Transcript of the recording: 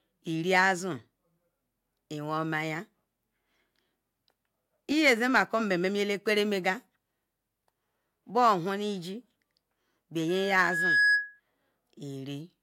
iri azun i woman yan iye zen mmemen ikwerre megal megal boyor whoni iji beyin azun iri